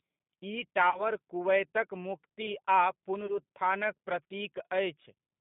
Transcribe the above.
ई tower कुवैतक मुक्ति आ पुनरुत्थानक प्रतीक अछि।